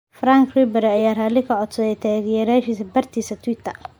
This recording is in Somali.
Franck Ribery aya ralin kacodsadhey tagyerashisa bartisaa Twitter.